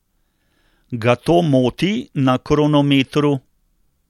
Ga to moti na kronometru?